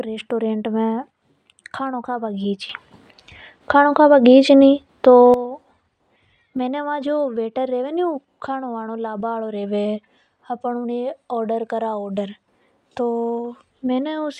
रेस्टोरेंट में खानो खा भा गई थी। मैने वहां जो वेटर रेवे नि जिसे अपन खानो ऑर्डर करा, मैने वेटर